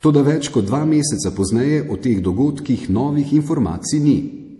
Toda več kot dva meseca pozneje o teh dogodkih novih informacij ni.